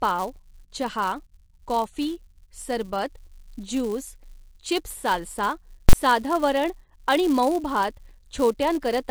पाव, चहा, कॉफी, सरबत, ज्यूस, चिप्स साल्सा, साधं वरण आणि मऊ भात छोट्यांकरता